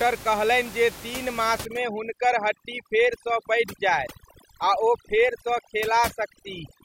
कहलनि जे तीन मासमे हुनकर हड्डी फेरसँ बढ़ि जायत आ ओ फेरसँ खेला सकतीह